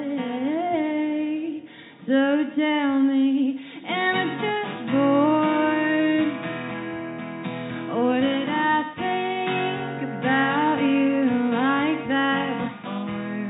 play. So tell me.